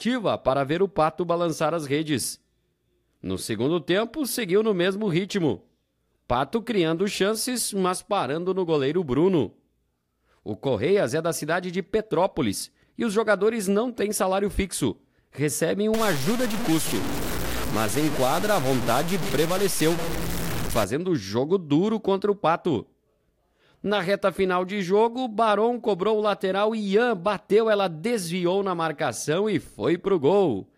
para ver o Pato balançar as redes. No segundo tempo, seguiu no mesmo ritmo. Pato criando chances, mas parando no goleiro Bruno. O Correias é da cidade de Petrópolis e os jogadores não têm salário fixo, recebem uma ajuda de custo. Mas em quadra a vontade prevaleceu, fazendo jogo duro contra o Pato. Na reta final de jogo, Barão cobrou o lateral e Ian bateu, ela desviou na marcação e foi pro gol.